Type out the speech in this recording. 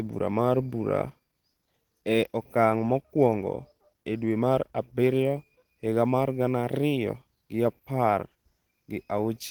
bura mar bura e okang' mokwongo e dwe mar abiriyo higa mar gana ariyo gi apar gi auchiel.